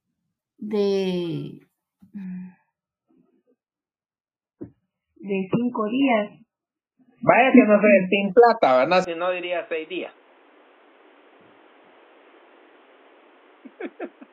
De, mm, de cinco días. Vaya que no soy el pin plata, ¿verdad? Si no diría seis días.